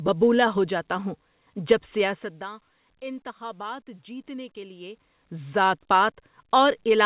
ببولا ہو جاتا ہوں جب سیاست داں انتخابات جیتنے کے لیے ذات پات اور